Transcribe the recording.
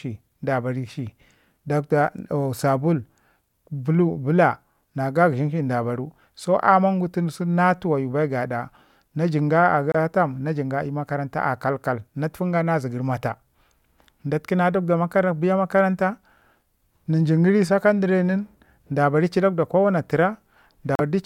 shi da barikshi subul blue bəla na gogənshi da baru toh aman gu sun na tuwayu bai gaɗa na jin ga ii tam, na jin ga ii makaranta a kalkal na tufin ga na zəgər mata. Da təkina dakwa biya makaranta, nən jiun gəri secondary nin da ba ri ci dakwda ko wana təra, da bardici